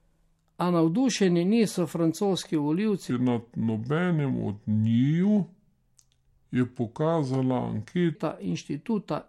A navdušeni niso francoski volivci nad nobenim od njiju, je pokazala anketa inštituta